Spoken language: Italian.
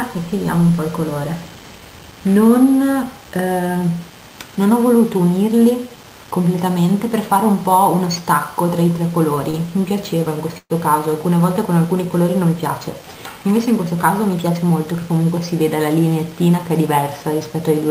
e tiriamo un po' il colore non, eh, non ho voluto unirli completamente per fare un po' uno stacco tra i tre colori mi piaceva in questo caso alcune volte con alcuni colori non mi piace invece in questo caso mi piace molto che comunque si veda la lineettina che è diversa rispetto ai